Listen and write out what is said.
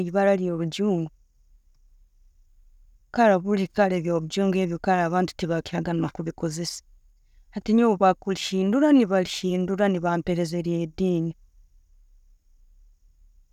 mbe muntu wamagezi, akubanga ago amageezi, kandi kubaire negankoraki, nenfuna ekyo kumbesaho katugambe nenyigyahano nekuhabuza hanu nkole ki naki haiti ewe noija kumpanura kora kinu nakinu nyonwe nikwo nakwendeze.